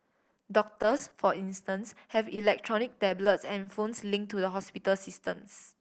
doctors for instance have electronic tablets and phones linked to the hospital systems